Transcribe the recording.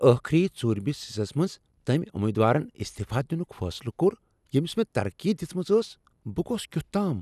ٲخری ژوٗرمس حصس منٛز تٔمۍ امیدوارن استعفا دنک فیصلہٕ کوٚر ییٚمس مےٚ ترقی دژمٕژ ٲس، بہٕ گوس کیتھ تام۔